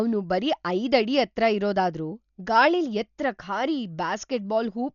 ಅವ್ನು ಬರೀ ಐದು ಅಡಿ ಎತ್ರ ಇರೋದಾದ್ರೂ ಗಾಳಿಲ್ ಎತ್ರಕ್‌ ಹಾರಿ ಬ್ಯಾಸ್ಕೆಟ್ ಬಾಲ್ ಹೂಪ್‌ನ